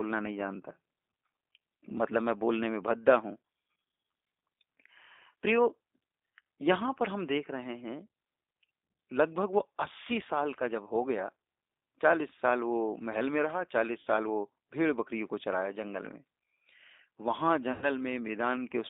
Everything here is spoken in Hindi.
बोलना नहीं जानता मतलब मैं बोलने में भद्दा हूँ प्रियो यहाँ पर हम देख रहे हैं लगभग वो अस्सी साल का जब हो गया चालीस साल वो महल में रहा चालीस साल वो भेड़ बकरियों को चराया जंगल में वहाँ जंगल में मैदान के उस